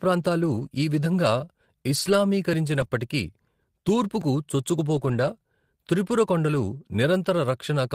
ప్రాంతాలు ఈ విధంగా ఇస్లామీకరించినప్పటికీ, తూర్పుకు చొచ్చుకుపోకుండా త్రిపుర కొండలు నిరంతర రక్షణ